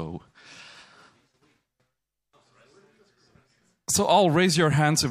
so. So I'll raise your hands if